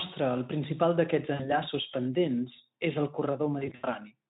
nostra el principal d'aquests enllaços pendents és el corredor mediterrani.